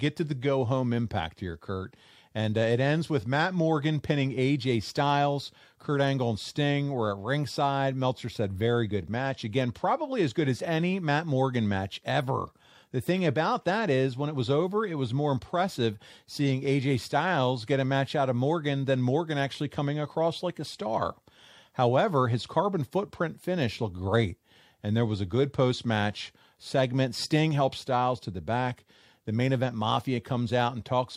get to the go home impact here, Kurt. And uh, it ends with Matt Morgan pinning AJ Styles. Kurt Angle and Sting were at ringside. Meltzer said, very good match. Again, probably as good as any Matt Morgan match ever. The thing about that is, when it was over, it was more impressive seeing AJ Styles get a match out of Morgan than Morgan actually coming across like a star. However, his carbon footprint finish looked great, and there was a good post match segment. Sting helped Styles to the back. The main event mafia comes out and talks